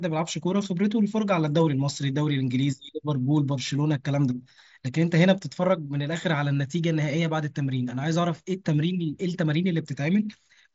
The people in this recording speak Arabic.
ما بيلعبش كوره خبرته الفرجه على الدوري المصري الدوري الانجليزي ليفربول برشلونه الكلام ده لكن انت هنا بتتفرج من الاخر على النتيجه النهائيه بعد التمرين انا عايز اعرف ايه التمرين ايه التمارين اللي بتتعمل